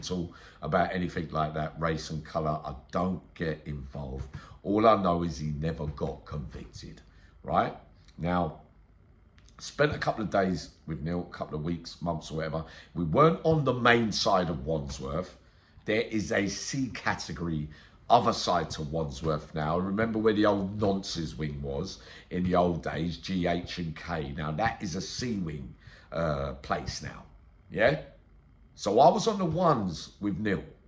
about anything like that, race and colour. I don't get involved. All I know is he never got convicted, right? Now, Spent a couple of days with Neil, a couple of weeks, months, or whatever. We weren't on the main side of Wandsworth. There is a C category other side to Wandsworth now. Remember where the old Nonces wing was in the old days, GH and K. Now that is a C wing uh, place now. Yeah? So I was on the ones with Neil,